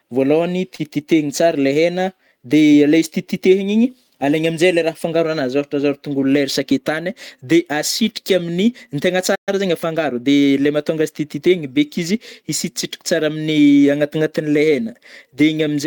vôlôhany, tititehigny tsara le hena de lay izy tititehina igny alaigny amnjay le raha afangaro anazy ôhatrazao ry tongolo lay, ry sakaitany, de asitrika amin'ny, gny tegna tsara zegny afangaro de le matonga azy tititehigny beky izy hisitritsitriky tsara amin'ny agnatignatinle hena de igny